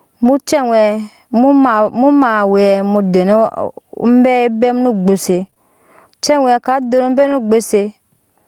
mu cɛ wɛɛ, u maa owɛ mu den obei bɛ mu no ogbuse ocɛ wɛ mu ka den obei no ogbuse